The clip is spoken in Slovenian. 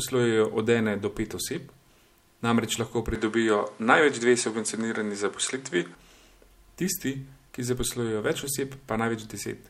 zaposlujejo od ene do pet oseb, namreč lahko pridobijo največ dve subvencionirani zaposlitvi, tisti, ki zaposlujejo več oseb, pa največ deset.